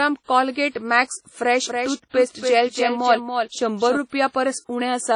Colgate max fresh toothpaste जॅलचें मोल शंबर रुपया परस उणें आसा